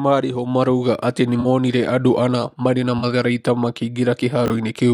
maarĩ ho maroiga atĩ nĩ moonire andũ ana marĩ na matharaita makĩingĩra kĩharo-inĩ kĩu.